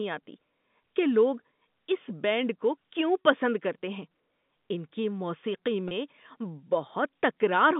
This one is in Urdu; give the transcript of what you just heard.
آتی کہ لوگ اس بینڈ کو کیوں پسند کرتے ہیں۔ ان کی موسیقی میں بہت تکرار